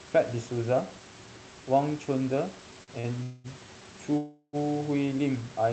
Fred De Souza Wang Chunde and Choo Hwee Lim are